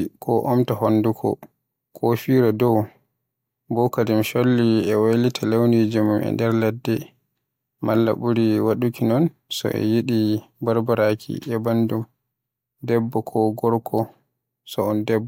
ko omta honduko, ko fira dow bo Kadim cholli e wayliti launiji mum e nder ladde, malla ɓuri waɗuki non so e yiɗi barbaraaki e bandum debbo ko gorko so un debbo.